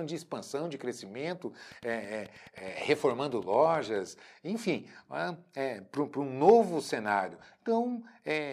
de expansão, de crescimento, é, é, é reformando lojas, enfim, né, é, para um novo cenário. Então, é,